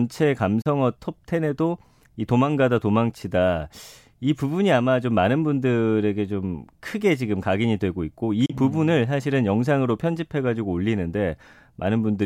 전체 감성어 톱텐에도이 도망가다, 도망치다 이 부분이 아마 좀 많은 분들에게 좀 크게 지금 각인이 되고 있고 이 음. 부분을 사실은 영상으로 편집해 가지고 올리는데 많은 분들이